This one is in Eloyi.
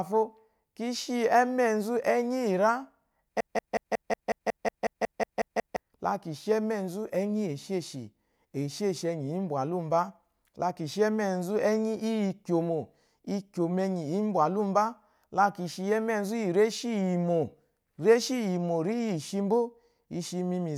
úmbàfo kí shi ɛ́mɛ́ɛ nzú ɛ́nyí íyìrá. La kì shi ɛ́mɛ́ɛ nzú ɛ́nyí íyìshêshi, íyìshêshi ɛ̀ɛnyì ǐ mbwàlúu mbá, la kì shi ɛ́mɛ́ɛ nzú ɛ́nyí íyì ikyòmò, ikyòmò ɛ̀ɛnyì ǐ mbwàlúu mbá, la kì shi ɛ́mɛ́ɛ nzú íyì réshí iyìmò, réshíyìmò rǐ yì shi mbó. I shi mi mu